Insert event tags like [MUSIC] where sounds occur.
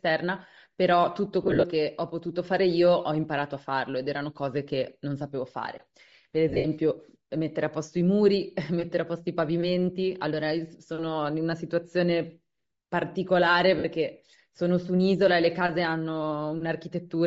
esterna, però tutto quello che ho potuto fare io ho imparato a farlo ed erano cose che non sapevo fare. Per esempio, mettere a posto i muri, [LAUGHS] mettere a posto i pavimenti. Allora, io sono in una situazione particolare perché sono su un'isola e le case hanno un'architettura